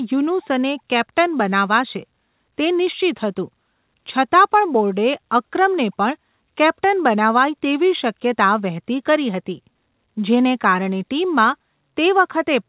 યુનુસને captain બનાવાશે, તે નિશ્ચિત હતું, છતાં પણ બોર્ડે, અક્રમને પણ, કેપ્ટન બનાવાય તેવી શક્યતા વેહેતી કરી હતી, જેને કારણે ટીમમાં, તે વખતે